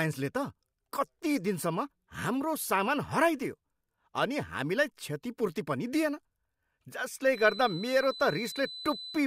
एयरलाइन्सले त कति दिनसम्म हाम्रो सामान हराइदियो अनि हामीलाई क्षतिपूर्ति पनि दिएन जसले गर्दा मेरो त रिसले टुप्पीबाट